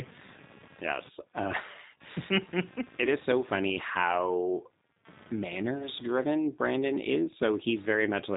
Yes. Uh, it is so funny how manners driven Brandon is. So he's very much